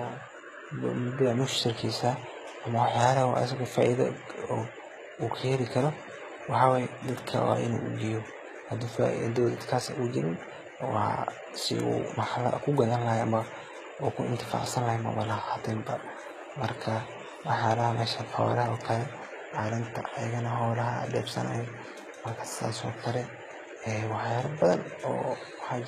becmushtarkisa ama waxa faido kahelayo waxa waye dadka wax kagato ama kuintifacsanlayaahy waye marka waxyalo aad ubadan ayey